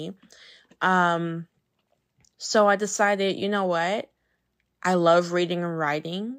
Um, so I decided, you know what? I love reading and writing